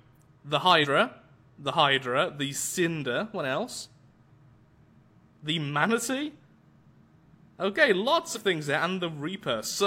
The Hydra, the Hydra, the Cinder, what else? The Manatee? Okay, lots of things there, and the Reaper.